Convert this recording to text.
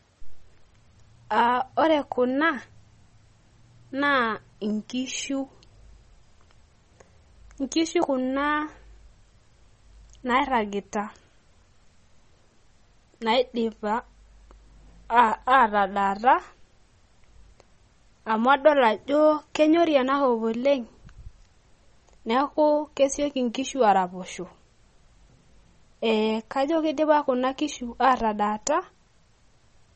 Uh ore kuna naa inkishu inkishu kuna nairragita naidipa uh atadaata amu adol ajo kenyori enakop oleng neeku kesioki inkishu araposho eh kajo kidipa kuna kishu atadaata